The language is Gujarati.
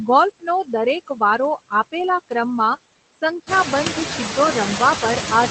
ગોલ્ફનો દરેક વારો આપેલા ક્રમમાં સંખ્યાબંધ છિદ્રો રમવા પર